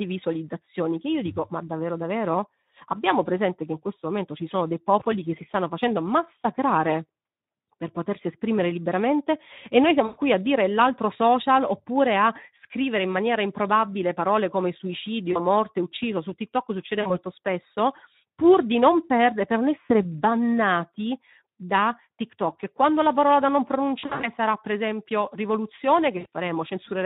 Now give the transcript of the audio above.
visualizzazioni che io dico, ma davvero davvero? Abbiamo presente che in questo momento ci sono dei popoli che si stanno facendo massacrare per potersi esprimere liberamente e noi siamo qui a dire l'altro social oppure a scrivere in maniera improbabile parole come suicidio, morte, ucciso, su TikTok succede molto spesso, pur di non perdere, per non essere bannati da TikTok e quando la parola da non pronunciare sarà per esempio rivoluzione che faremo, censureremo